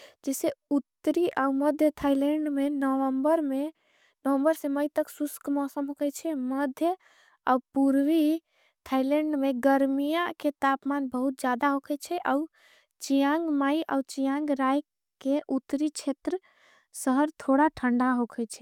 जिसे। उत्री और मद्य थाइलन्ड में नौवंबर में नवमबर से माई तक सुष्क। मासम हो कयच्चे मद्धे अव पूर्वी थैलन्ड में गर्मिया के तापमान। भवुत जादा हो कयच्चे अव चियांग माई अव चियांग राय के। उतरी छेतर सहर थोड़ा ठंडा हो कयच्चे।